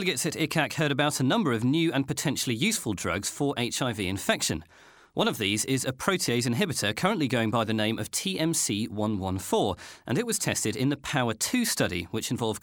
Delegates at ICAAC heard about a number of new and potentially useful drugs for HIV infection. One of these is a protease inhibitor currently going by the name of TMC 114, and it was tested in the POWER 2 study, which involved